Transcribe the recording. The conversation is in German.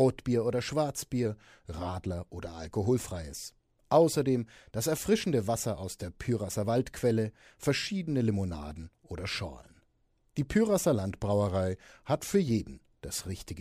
Rotbier oder Schwarzbier, Radler oder alkoholfreies. Außerdem das erfrischende Wasser aus der Pyrasser Waldquelle, verschiedene Limonaden oder Schorlen. Die Pyrasser Landbrauerei hat für jeden das richtige